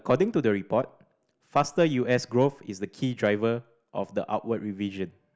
according to the report faster U S growth is the key driver of the upward revision